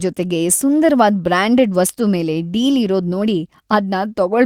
ಜೊತೆಗೆ ಸುಂದರ್ವಾದ್ ಬ್ರಾಂಡೆಡ್ ವಸ್ತು ಮೇಲೆ ಡೀಲ್‌ ಇರೋದ್ ನೋಡಿ ಅದ್ನ ತಗೊಳ್ಳೇಬೇಕು